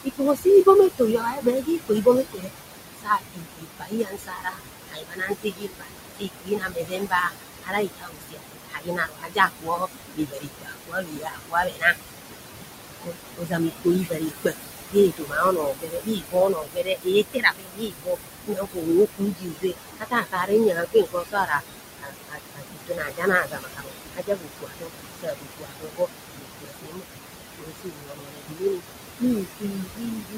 Ikpoho si boma eto ibha bha egbeh jå rkpoho iboma etore sa ipa bhahyan gevara ibhana intasipa si ku ina bheven ba ra hita ose eyinaru aja kubho bheven rekpa akubho bhera akubho bhena ozoma ikpoho iva rekpa bhetoma onogwere bhibo ono gwere ete rapin bhibo nyon kwo roku di oze atatare njakwen gwa jara (stammering)itune ajana aro aja va okpoho atom sa va okpoho atobho ava okpo asenmo ikpo si yi onor rademene bhito ivivivivivivi